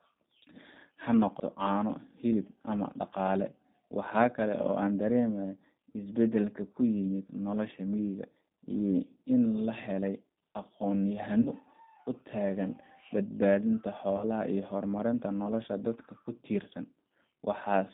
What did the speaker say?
hadii ay noqtoh cano hilab ama daqali waxkle oo ah an darimayah is baadalka ku imad noloshad meyka in laa hela aqon yahalo utagan badbadinta hoolah iyoh hormarinta nolosha dadka ku tirsan waxaa